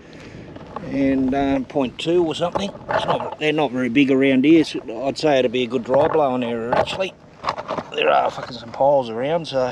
And um, point two or something. Not, they're not very big around here. So I'd say it'd be a good dry blowing area actually there are uh, fucking some poles around, so